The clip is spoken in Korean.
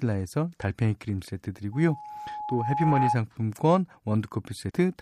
엘렌슬라에서 달팽이 크림 세트 드리고요. 또 해피머니 상품권, 원두커피 세트,